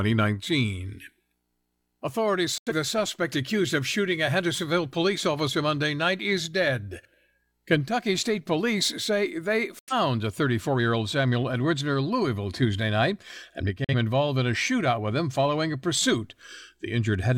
2019. Authorities the suspect accused of shooting a Hendersonville police officer Monday night is dead. Kentucky State Police say they found a 34 year old Samuel Edwards near Louisville Tuesday night and became involved in a shootout with him following a pursuit. The injured